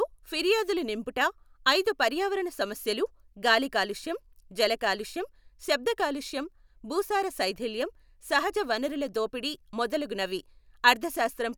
ఫిర్యాదులు నింపుట ఐదు పర్యావరణ సమస్యలు, గాలి కాలుష్యం, జలకాలుష్యం, శబ్దకాలుష్యం, భూసార శైథిల్యం, సహజ వనరుల దోపిడీ మొదలగునవి. అర్ధశాస్త్రం